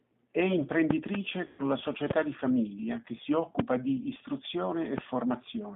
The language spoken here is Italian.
È imprenditrice la società di famiglia che si occupa di istruzione e formazione.